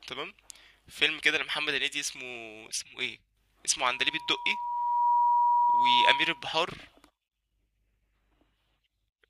تمام فيلم كده لمحمد هنيدي اسمه اسمه ايه اسمه عندليب الدقي وأمير البحار